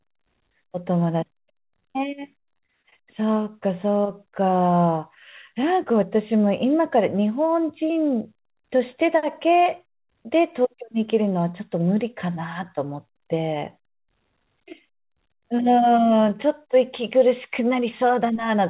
お友達ね。そうか、そうか。なんか私も今から日本人としてだけで東京に生きるのはちょっと無理かなと思って。うーん、ちょっと息苦しくなりそうだな、なん